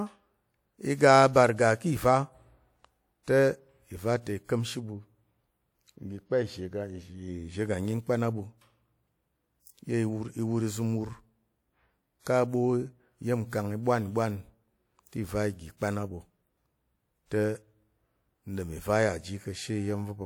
i ga abar ga ki ìva te ìva ta i ka̱mshi ɓu iga i kpan izhe izhe ga anyin kpan a ɓu i wur i wur izum wur ka aɓo iya̱m nkang i ɓwanɓwan te ìva iga i kpan a ɓu te n ɗom ìva yà ji ka̱she iya̱m va̱